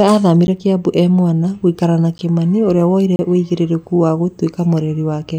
athamĩire Kiambu e mwana gũikara na Kimani ũrĩa woire aĩigĩrĩrĩki wa gũtuĩka mũreri wake.